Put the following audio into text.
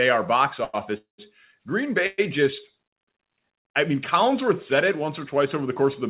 are box office. Green Bay just I mean, Collinsworth said it once or twice over the course of the